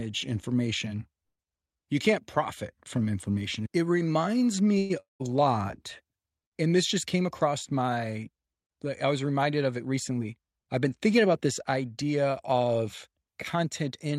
information, you can't profit from information. It reminds me lot, and this just came across my. I was reminded of it recently. I've been thinking about this idea of content in,